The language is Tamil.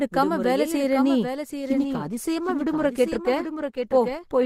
விடுமுறையே எடுக்காம வேல செய்ற நீ, இன்னிக்கு அதிசயமா விடுமுறை கேட்டுருக்கே... போ